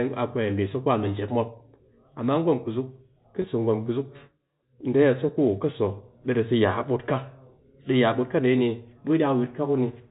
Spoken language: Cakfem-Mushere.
a bii so ku a mɨ jep mop. Amma gwom kuzuk, kɨ so gwom kuzuk, dee a so ku kɨ so ɓe ɗi sa ya kɨ bwut ka, ɗi ya bwut ka dee ni, ɓe kɨ iya weet ka ku ni,